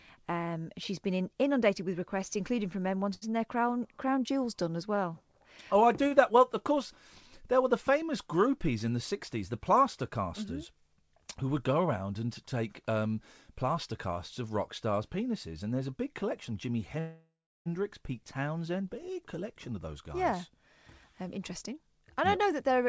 Um, she's been in, inundated with requests, including from men wanting their crown crown jewels done as well. Oh, I do that. Well, of course, there were the famous groupies in the '60s, the plaster casters. Mm-hmm who would go around and take um, plaster casts of rock stars' penises. And there's a big collection: Jimi Hendrix, Pete Townshend, big collection of those guys. Yeah, um, interesting. And yeah. I know that there